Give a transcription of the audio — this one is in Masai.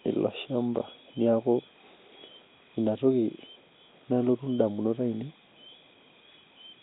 ilo shampa niaku Ina toki nalotu damunot ainei.